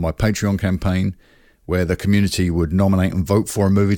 my Patreon campaign, where the community would nominate and vote for a movie